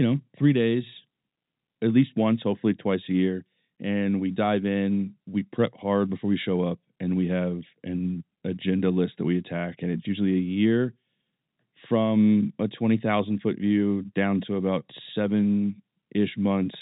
know, three days, at least once, hopefully twice a year and we dive in, we prep hard before we show up, and we have an agenda list that we attack. And it's usually a year from a 20,000 foot view down to about seven ish months